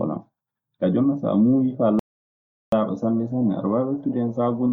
ɓolan. Kaa jooni non, so a muuyii faa laaɓa sanne sanne aɗe waawi waɗtude hen saabunde